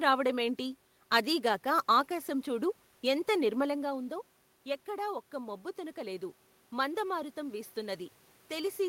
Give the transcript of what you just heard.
రావడమేoటి, అదీ గాక ఆకాశం చూడు ఎంత నిర్మలంగా ఉందో, ఎక్కడా ఒక్క మబ్బు తునక లేదు మందమారుతం వీస్తున్నది తెలిసీ